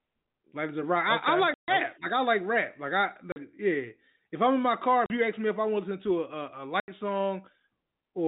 Like it's a rock. Okay. I, I, like rap. Like I like rap. Like I like yeah. If I'm in my car, if you ask me if I want to listen to a, a, a Lyte song